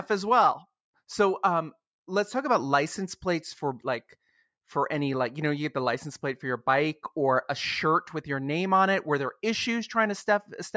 as well. So, um, let's talk about license plates for like for any like you know you get the license plate for your bike or a shirt with your name on it. Were there issues trying to Steph-